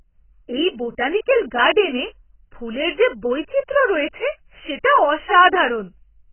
এই বোটানিক্যাল গার্ডেনে ফুলের যে বৈচিত্র্য রয়েছে সেটা অসাধারণ!